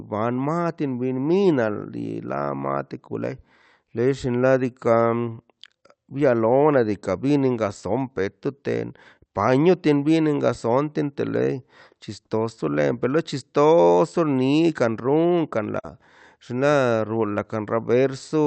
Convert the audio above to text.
ban maati biṉminal dii ḻa mate kule deshi ladi kan bialone diikaꞌn bine gason pettetem baño tem vienen gason tente lei chistoso ḻe per ḻe chistoso ni kan run kan ḻa xnaꞌ rula ka raverso